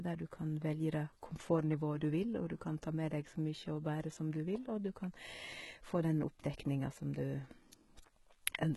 der du kan velge det komfortnivået du vil, og du kan ta med deg så mye å bære som du vil, og du kan få den oppdekninga som du